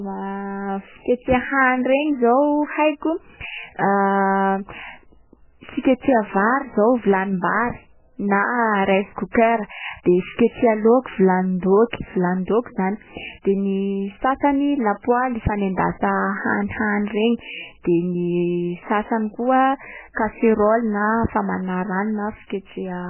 fiketreha hany regny zao, haiko: fiketreha vary zao vilanim-bary, na rice cooker. De fiketreha laoka vilanin-daoky- vilanin-daoky zany. De ny sasany lapoaly fanendasa hanihany regny. De gny sasany koa kaseraoly na famanà rano na fiketreha